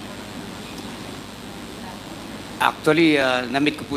Actually, uh, namit ko po